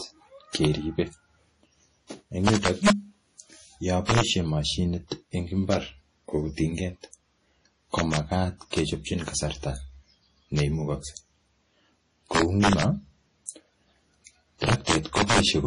keribe, en yuto yon boisie moshinit en mbar kou tinget komagat kechobchi kasarta neimugokse. Kou nguno terekta koboisie